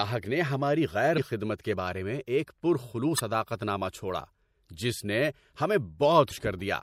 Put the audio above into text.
گاہک نے ہماری غیر خدمت کے بارے میں ایک پر خلوص صداقت نامہ چھوڑا جس نے ہمیں بہت خوش کر دیا۔